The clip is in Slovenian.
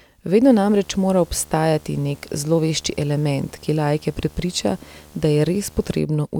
Vedno namreč mora obstajati nek zlovešči element, ki laike prepriča, da je pa res potrebno